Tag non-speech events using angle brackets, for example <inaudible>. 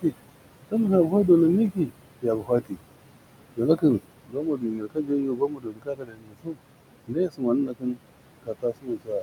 tii tanu fiya bafe dɔna mɔki fiya bafa tii, cɔnakɨn bammadu mirka jagu, bamma du dɨkaya ka dadi nusu, nai yasṫma nɨna kɨn tata sɨnusa <hesitation>